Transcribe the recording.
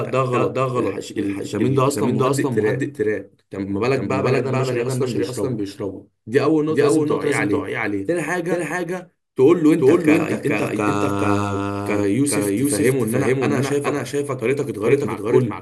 انت ده ده غلط الحش... الكتامين ده اصلا مهدئ تيران طب ما بالك بقى بني ادم بشري اصلا بيشربه دي اول نقطه لازم توعيه عليها تاني حاجه تقول له انت ك انت ك كيوسف تفهمه ان انا انا شايفك طريقتك اتغيرت مع